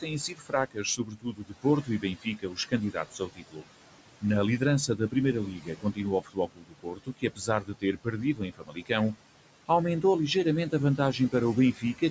têm sido fracas, sobretudo de Porto e Benfica, os candidatos ao título. Na liderança da Primeira Liga continua o Futebol Clube do Porto, que apesar de ter perdido em Famalicão, aumentou ligeiramente a vantagem para o Benfica,